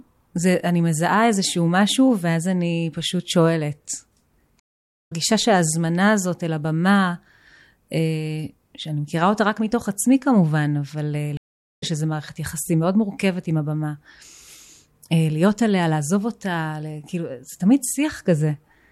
זה, אני מזהה איזשהו משהו, ואז אני פשוט שואלת. מרגישה שההזמנה הזאת אל הבמה, אה, שאני מכירה אותה רק מתוך עצמי כמובן, אבל אה, יש איזו מערכת יחסים מאוד מורכבת עם הבמה. אה, להיות עליה, לעזוב אותה, כאילו, זה תמיד שיח כזה.